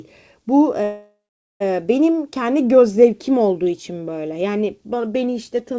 Bu e, benim kendi göz zevkim olduğu için böyle. Yani beni işte